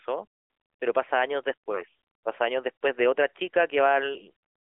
pero pasa años después. Pasa años después de otra chica que va al,